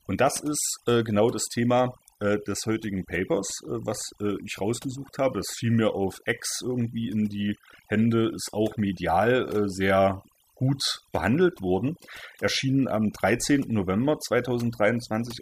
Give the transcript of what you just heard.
und das ist äh, genau das Thema äh, des heutigen Papers, äh, was äh, ich rausgesucht habe. Das fiel mir auf X irgendwie in die Hände, ist auch medial äh, sehr gut behandelt worden. erschienen am 13. November 2023,